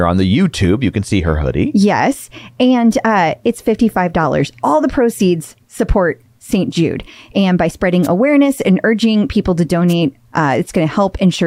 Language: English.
you're on the YouTube, you can see her hoodie. Yes. And uh, it's $55. All the proceeds support St. Jude. And by spreading awareness and urging people to donate, uh, it's going to help ensure